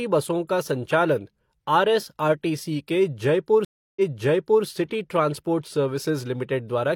बसों का संचालन आरएसआरटीसी के Jaipur city transport services limited द्वारा